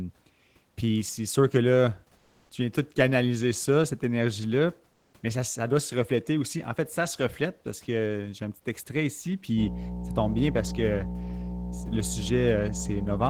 Puis c'est sûr que là, tu viens tout canaliser ça, cette énergie-là. Mais ça, doit se refléter aussi. En fait, ça se reflète parce que j'ai un petit extrait ici, puis ça tombe bien parce que le sujet, euh, c'est novembre.